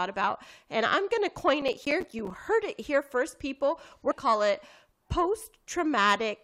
about. And I'm going to coin it here. You heard it here first, people. We're call it post traumatic